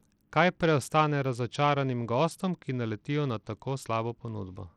Kaj preostane razočaranim gostom, ki naletijo na tako slabo ponudbo?